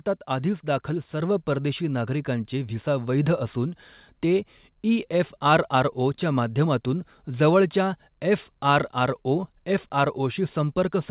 आधीच दाखल सर्व परदेशी नागरिकांचे व्हिसा वैध असून, ते ई एफआरआरओच्या माध्यमातून जवळच्या एफआरआरओ एफआरओशी संपर्क